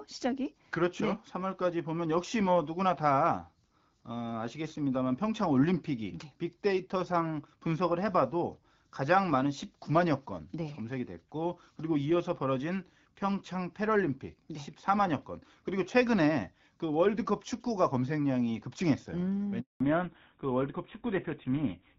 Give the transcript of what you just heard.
시작이. 그렇죠. 네. 3월까지 보면 역시 뭐 누구나 다 어, 아시겠습니다만 평창 올림픽이 네. 빅데이터상 분석을 해봐도 가장 많은 19만여 건 네. 검색이 됐고 그리고 이어서 벌어진 평창 패럴림픽 네. 14만여 건 그리고 최근에 그 월드컵 축구가 검색량이 급증했어요. 음. 왜냐하면 그 월드컵 축구 대표팀이